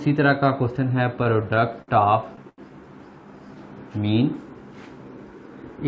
उसी तरह का क्वेश्चन है प्रोडक्ट ऑफ मीन